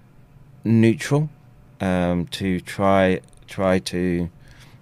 neutral um, to try try to